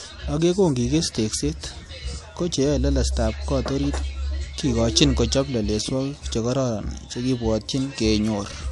Ak yon kokiges tekset, ko cheyoe lelestab got orit kikochin kochob leleswokik chekororon chekibwotyin kenyor.